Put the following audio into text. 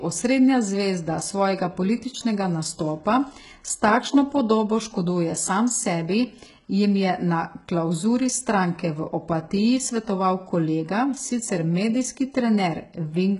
osrednja zvezda svojega političnega nastopa, s takšno podobo škoduje sam sebi, jim je na klavzuri stranke v Opatiji svetoval kolega, sicer medijski trener Vinko